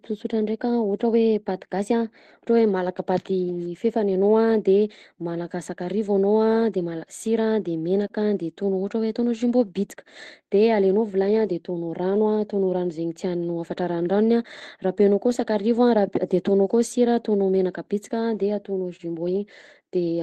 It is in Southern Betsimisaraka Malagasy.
sosotrotra dreky a ohatra hoe paty gasy a ohatra hoe malaka paty fefany enao de malaka sakarivo anao a, de mala- sira de menaka de ataona ohatra hoe ataonao jumbo bitika de alainao vilany a de ataonao ragno a ataonao ragno zegny tiànao afatra ranondranony a, rapenao ko sakarivo a de ataonao akao sira ataonao menaky bitiky ataonao jumbo iny de